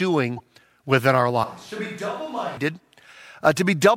doing within our lives. To be double minded, uh, to be double